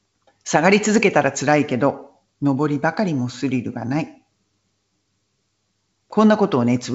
下がり続けたら辛いけど、上りばかりもスリルがない。こんなことをね、つ